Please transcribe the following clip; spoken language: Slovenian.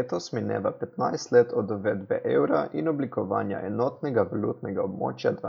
Letos mineva petnajst let od uvedbe evra in oblikovanja enotnega valutnega območja